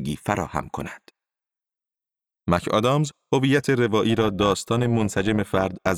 فراهم کند. مک آدامز هویت روایی را داستان منسجم فرد از